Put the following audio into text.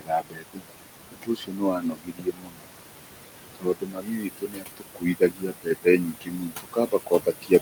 mbembe, ũndũ ũcio nĩwanogirie mũno, tondũ mami wĩtũ nĩatũkuithagia mbembe nyingĩ mũno, tũkamba kwambatia mbembe